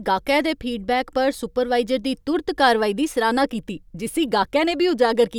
गाह्कै दे फीडबैक पर सुपरवाइजर दी तुर्त कारवाई दी सराह्ना कीती जिस्सी गाह्कै ने बी उजागर